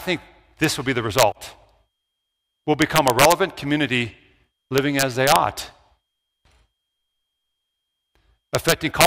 think this will be the result. We'll become a relevant community living as they ought, affecting